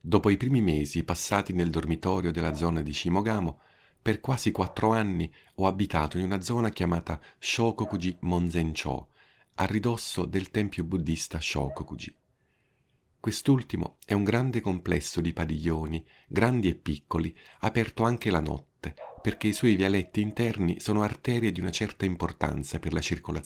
Dopo i primi mesi passati nel dormitorio della zona di Shimogamo, per quasi quattro anni ho abitato in una zona chiamata Shokokuji Monzencho, a ridosso del tempio buddista Shokokuji. Quest'ultimo è un grande complesso di padiglioni, grandi e piccoli, aperto anche la notte, perché i suoi vialetti interni sono arterie di una certa importanza per la circolazione